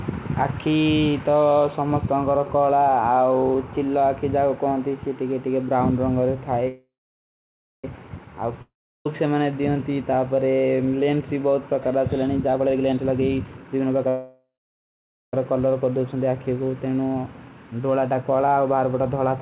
ଅଖୀ ତୋ ସମସ୍ତେ କରକାଲା ଆଓ ଚିଲ୍ଲା ଅଖୀ ଜାଗ କୌନତୀ ଶୀତିକେଟୀ କେ ବ୍ରାଉନ ରଂଗରେ ଥାଈ। ଅବ ଲୂକ ସେ ମୈଂନେ ଦିଯୋଂତୀ ତାପରେ ଲେନ୍ସୀ ବହୁତ ପରକାରଣା ସେ ଲଡୀଂ ଜାବ ଅଲେ ଲେନ୍ସ ଲଗୀ ଵିଵୀନୋଂ। ବାକର କଲୋର ପଢୋ ଚୁନ୍ଦେ ଆଖେଗୋ ତେନୋ ଡଲା ଟା କଲା ବାର ବଡା ଦ୍ଧଲା